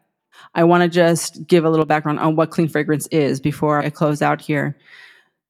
i want to just give a little background on what clean fragrance is before i close out here